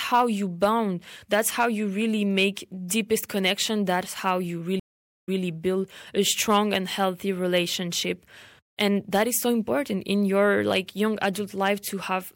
how you bond that's how you really make deepest connection that's how you really build a strong and healthy relationship and that is so important in your like young adult life to have